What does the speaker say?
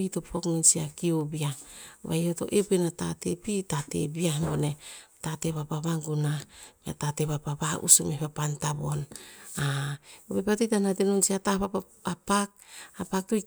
ito pok non sih, a kiu o vi'ah. Va'i eo to oep ina tateh pi, tateh viah boneh. Tateh vapa vagunah mea tateh vapa va'us ina meh papan tavon. e we peo ta ita nata non sih a tah vo a- a pak. A pak to